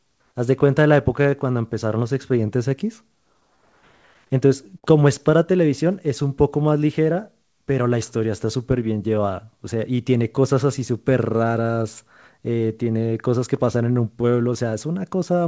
Haz de cuenta de la época de cuando empezaron los Expedientes X. Entonces, como es para televisión, es un poco más ligera, pero la historia está súper bien llevada. O sea, y tiene cosas así súper raras, eh, tiene cosas que pasan en un pueblo, o sea, es una cosa